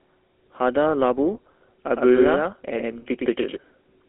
Hada Labo Aprilia and Vitagen